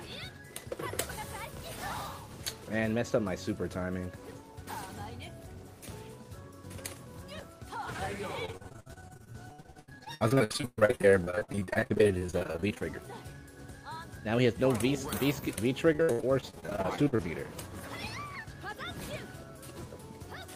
Man, messed up my super timing. I was gonna super right there, but he activated his uh, V-trigger. Now he has no V, v, v trigger or uh, super beater.